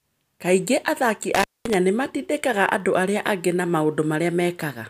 Kaingĩ athaki nĩ matindĩkaga andũ arĩa angĩ na maũndũ marĩa mekaga.